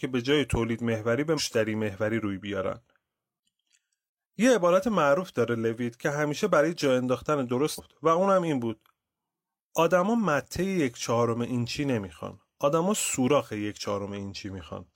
که به جای تولید محوری به مشتری محوری روی بیارن یه عبارت معروف داره لوید که همیشه برای جا انداختن درست میگفت و اونم این بود آدما مته یک چهارم اینچی نمیخوان آدما سوراخ یک چهارم اینچی میخوان